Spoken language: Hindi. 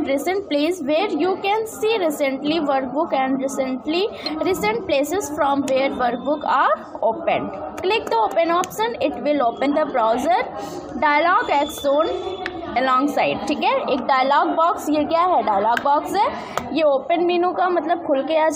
recent place where you can see recently workbook and recently recent places from where workbook are open click open option it will open the browser dialog X zone alongside ठीक है एक डायलॉग बॉक्स ये क्या है डायलॉग बॉक्स है ये ओपन मीनू का मतलब खुल के आ